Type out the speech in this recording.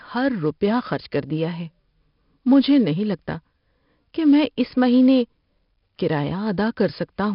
ہر روپیہ خرچ کر دیا ہے۔ مجھے نہیں لگتا کہ میں اس مہینے کرایہ ادا کر سکتا